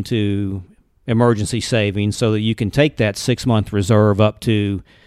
into emergency savings so that you can take that 6-month reserve up to